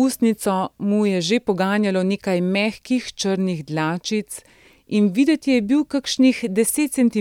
ustnico mu je že poganjalo nekaj mehkih črnih dlačic in videti je bil kakšnih deset